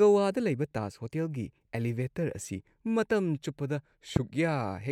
ꯒꯋꯥꯗ ꯂꯩꯕ ꯇꯥꯖ ꯍꯣꯇꯦꯜꯒꯤ ꯑꯦꯂꯤꯚꯦꯇꯔ ꯑꯁꯤ ꯃꯇꯝ ꯆꯨꯞꯄꯗ ꯁꯨꯛꯌꯥꯍꯦꯛ-ꯌꯥꯗꯦ